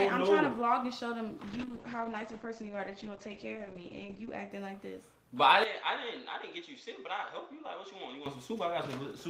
I'm trying to vlog and show them you how nice of a person you are that you gonna take care of me and you acting like this. But I didn't I didn't I didn't get you sick, but I help you. Like what you want? You want some soup? I got some soup